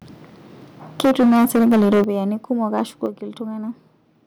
Keitumia sirkali ropiyiani kumok aashukoki ltung'ana